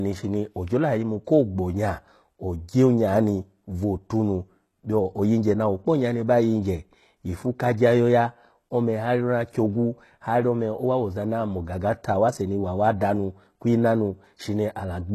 shini ogyolo, ayimu ko gbonya, ogyo onya ni bwo ofu mi byo oyigye na awo kpo onya ni ba yigye ifu kagya yo ya ome har ona kyogwu har ome owa woza ni amo gaga ta awase ni wa awa adanu kpi inanu shina ala